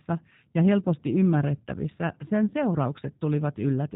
ja helposti ymmärrettävissä, sen seuraukset tulivat yllätyksenä.